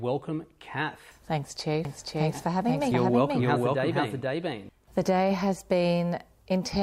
Welcome, Kath. Thanks, Chief. Thanks for having me. You're welcome. How's the day been? The day has been